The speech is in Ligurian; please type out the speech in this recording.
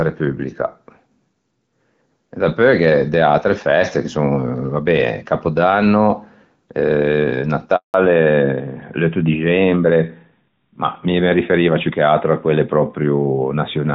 Republica. Dapeu gh'é de atre feste che son vabè capodanno, Natale, l'eutto dixembre ma mi me riferiva a quelle proprio